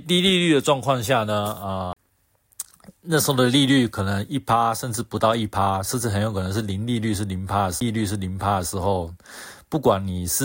低利率的状况下呢，啊，那时候的利率可能一趴，甚至不到一趴，甚至很有可能是零利率，是零趴的时候，不管你